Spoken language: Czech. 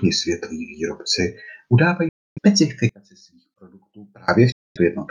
světoví výrobci udávají specifikace svých produktů právě v